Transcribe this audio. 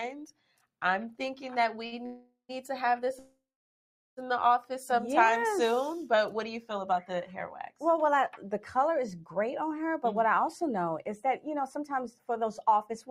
I'm thinking that we need to have this in the office sometime yes. soon. But what do you feel about the hair wax? Well, well, I, the color is great on her. But mm-hmm. what mm. I also know is that you know sometimes for those office